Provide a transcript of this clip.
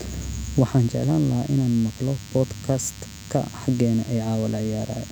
Waxaan jeclaan lahaa inaan maqlo podcast-ka xaqeena ee caawa la ciyaarayo